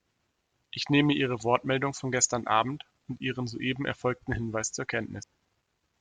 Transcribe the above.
Ich nehme Ihre Wortmeldung von gestern Abend und Ihren soeben erfolgten Hinweis zur Kenntnis.